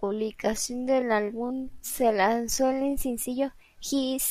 publicación del álbum, se lanzó el sencillo "He is